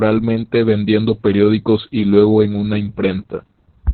laboralmente vendiendo periódicos y luego en una imprenta.